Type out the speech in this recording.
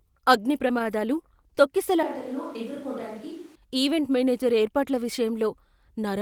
అగ్నిప్రమాదాలు, తొక్కిసలాటలను ఎదుర్కోటానికి event manager ఏర్పాట్ల విషయంలో